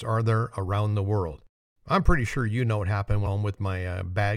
are there around the world? I'm pretty sure you know what happened when home with my uh, bag